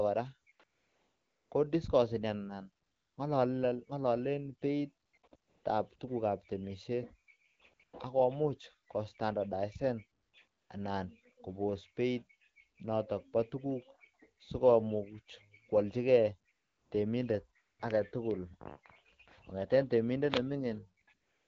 kora kodiskoseni anan ngololen beit ab tuguk ab temisiet ak komuch ko standardisen anan kobos beit noton bo tuguk asikomuch koaljigee temindet agetugul kongeten temindet nemingin